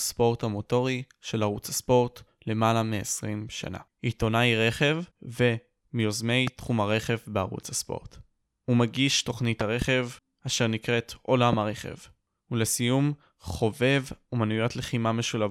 הספורט המוטורי של ערוץ הספורט למעלה מ-20 שנה. עיתונאי רכב ומיוזמי תחום הרכב בערוץ הספורט. הוא מגיש תוכנית הרכב אשר נקראת עולם הרכב. ולסיום, חובב אומנויות לחימה משולבות,